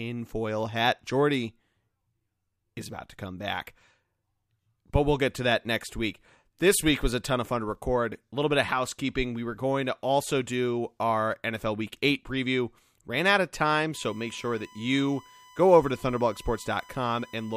tinfoil hat Geordie is about to come back. But we'll get to that next week. This week was a ton of fun to record. A little bit of housekeeping. We were going to also do our NFL Week 8 preview. Ran out of time, so make sure that you go over to thunderblogsports.com and